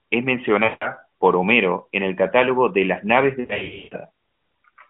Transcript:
Es mencionada por Homero en el Catálogo de las naves de la "Ilíada".